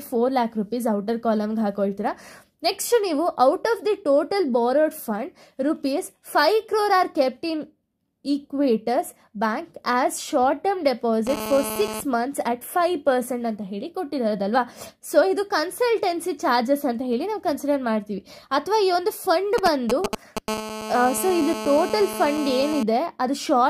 four lakh rupees outer ಕಾಲಮ್ಗೆ ಹಾಕೊಳ್ತೀರಾ next ನೀವು out of the total borrowed fund rupees five crore are kept ಈಕ್ವೇಟರ್ಸ್ bank as short term deposit for six months at five percent ಅಂತ ಹೇಳಿ ಕೊಟ್ಟಿರೋದಲ್ವಾ so ಇದು consultancy charges ಅಂತ ಹೇಳಿ ನಾವು ಕನ್ಸಿಡರ್ ಮಾಡ್ತೀವಿ ಅಥವಾ ಈ ಒಂದು ಫಂಡ್ ಬಂದು ಸೊ ಇದು ಟೋಟಲ್ ಫಂಡ್ ಏನಿದೆ ಅದು ಶಾರ್ಟ್